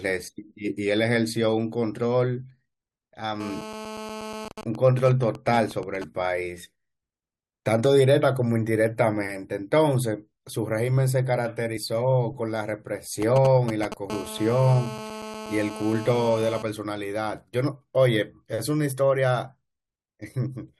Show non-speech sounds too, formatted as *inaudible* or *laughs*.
es- y, y él ejerció un control, am, un control total sobre el país. tanto directa como indirectamente. Entonces, su régimen se caracterizó con la represión y la corrupción y el culto de la personalidad. Yo no, oye, es una historia *laughs*